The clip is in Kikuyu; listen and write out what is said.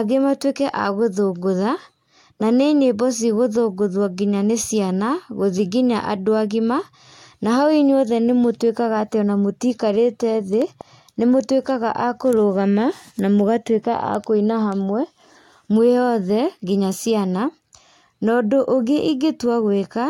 angĩ matuĩke a gũthũngũtha, na nĩ nyĩmbo cigũthũngũthuo nginya nĩ ciana, gũthiĩ nginya andũ agima, na hau inyuothe nĩmũtuĩkaga atĩ ona mũtikarĩte thĩ, nĩmũtuĩkaga a kũrũgama, na mũgatuĩka a kũina hamwe, mwĩ othe, nginya ciana, na ũndũ ũngĩ ingĩtua gwĩka,